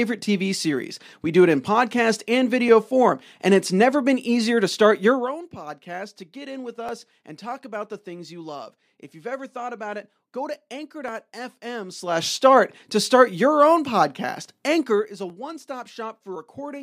TV series. We do it in podcast and video form, and it's never been easier to start your own podcast to get in with us and talk about the things you love. If you've ever thought about it, go to anchor.fm slash start to start your own podcast. Anchor is a one-stop shop for recording,